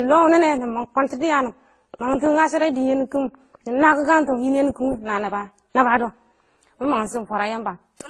lɔ wʊnɪ wɛ, nɪ kɔn dɪya nɪ mangtɔ ngasharɛ dɪɪn yɛ kɪm, nɪ nwakɪkangtɔ yɛ kɪm wɪ ɪng na naba nabadɔ, mɪ mangtɪshɪ fwara Yamba